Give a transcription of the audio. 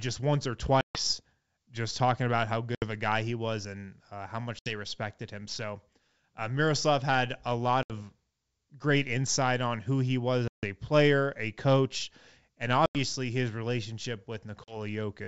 just once or twice, just talking about how good of a guy he was and uh, how much respected him. So uh, Miroslav had a lot of great insight on who he was a player, a coach, and obviously his relationship with Nikola Jokic,